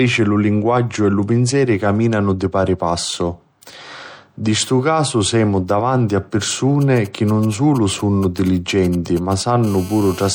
nveci lu lugnuaggiu e lu pinseri caminanu di pari passu, nta stu casu semu davanti a pirsuni chi nun sulu sunnu diligenti ma sannu